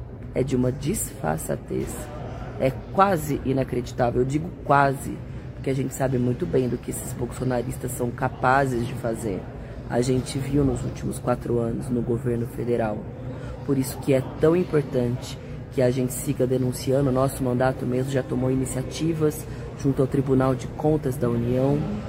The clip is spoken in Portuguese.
é de uma disfarçatez. É quase inacreditável, eu digo quase, porque a gente sabe muito bem do que esses bolsonaristas são capazes de fazer. A gente viu nos últimos quatro anos no governo federal. Por isso que é tão importante que a gente siga denunciando. Nosso mandato mesmo já tomou iniciativas junto ao Tribunal de Contas da União,